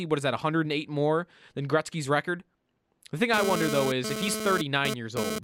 What is that? 108 more than Gretzky's record? The thing I wonder though is if he's 39 years old